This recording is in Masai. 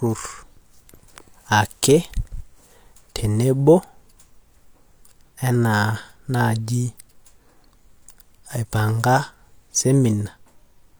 ake tenebo enaa naji aipanga semina